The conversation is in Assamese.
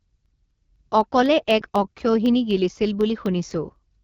অকলে এক অক্ষৌহিণী গিলিছিল বুলি শুনিছোঁ